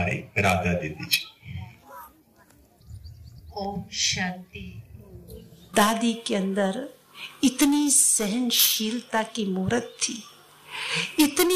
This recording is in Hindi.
राधा दीदी जी ओम शांति दादी के अंदर इतनी सहनशीलता की मूर्त थी इतनी